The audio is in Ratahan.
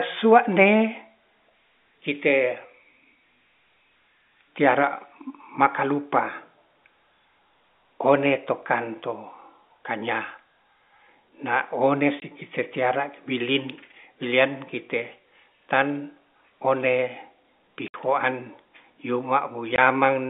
sua'ne kite tiara makalupa one to kanto kanya na one sikite tiara wilin-wilien kite tan one pihoan yuma wuyaman